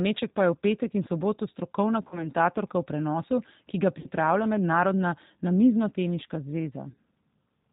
nameček pa je v petek in soboto strokovna komentatorka v prenosu, ki ga pripravlja Mednarodna namiznoteniška zveza!